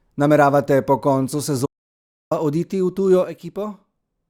Nameravate po koncu sezone oditi v tujo ekipo?